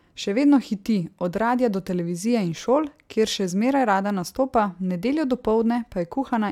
Še vedno hiti, od radia do televizije in šol, kjer še zmeraj rada nastopa, v nedeljo dopoldne pa je kuhana